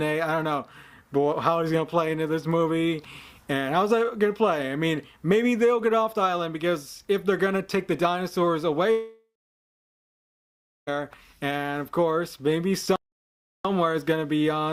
I don't know how he's gonna play into this movie. And how's that gonna play? I mean, maybe they'll get off the island because if they're gonna take the dinosaurs away somewhere. And of course, maybe somewhere is gonna be